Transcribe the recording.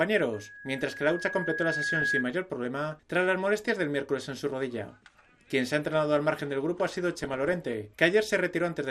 compañeros, mientras que la lucha completó la sesión sin mayor problema tras las molestias del miércoles en su rodilla. Quien se ha entrenado al margen del grupo ha sido Chema Lorente, que ayer se retiró antes de